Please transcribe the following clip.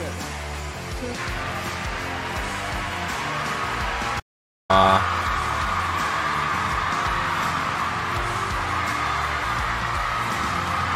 war. war.